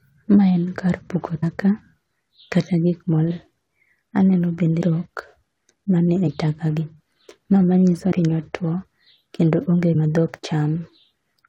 Mae en kar puko taka kata gik molil. Aneno bende dhok mani taka gi. Ma manyiso piny otuo kendo onge gima dhok chamo.